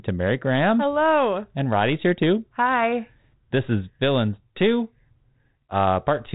to Mary Grahame. Hello. And Rodi's here too. Hi. This is Villains 2, uh, part 2,